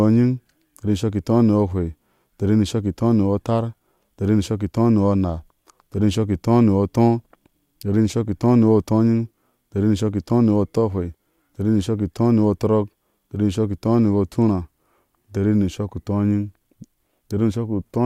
anyiŋ. u dari ni shɔk i itó ni yɔ ahwɛi. u dari ni shɔk i itó ni yɔ atar. u dari ni shɔk i itó ni yɔ anaa. u dari ni shɔk i itó ni yɔ ator. u dari ni shɔk i itó ni yɔ utooanyiŋ. u dari ni shɔk i itó ni yɔ utɔɔahwei. u dari ni shɔk i itó ni yɔ utɔrɔk. u dari ni shɔk i itó ni yɔ utuuraa. u dari ni shɔk i utóóanyiŋ. u dari ni shɔk i utóóanyiŋ